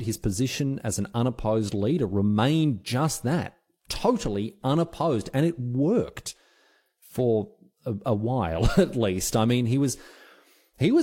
his position as an unopposed leader remained just that totally unopposed, and it worked for a, a while at least. I mean, he was he was